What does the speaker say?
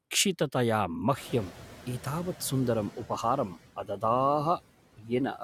अनिरीक्षिततया मह्यम् एतावत्सुन्दरम् उपहारम् अददाः येन